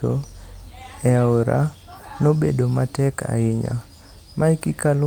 e aora, nobedo matek ahinya. Maeki